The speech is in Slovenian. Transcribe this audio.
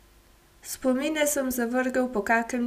Spomine sem zavrgel po kakem